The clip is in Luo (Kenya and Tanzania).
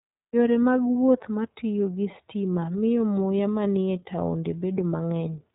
Yore mag wuoth ma tiyo gi stima miyo muya manie taonde bedo mang'eny.